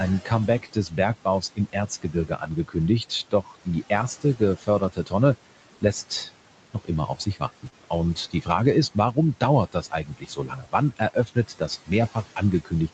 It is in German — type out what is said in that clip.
ein Comeback des Bergbaus im Erzgebirge angekündigt, doch die erste geförderte Tonne lässt noch immer auf sich warten. Und die Frage ist, warum dauert das eigentlich so lange? Wann eröffnet das mehrfach angekündigte